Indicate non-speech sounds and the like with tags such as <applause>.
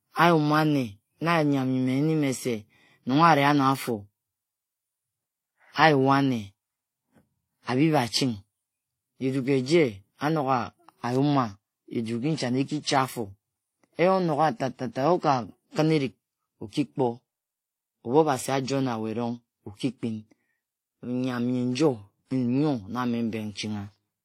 a yuma nne. Na nyan nyi me nyene me se nong ari ano afo a yua nne. A bhib aching. Eruk eje, a nog a yuma. eruk nchane eki cha afo e yi onog a tatata oka khin erig o ki kpo. Ebhu obasi a joe na we erong, o ki kpin. Nyan nyi nyi njo nyo <unintelligible> na mme mbak nchingha.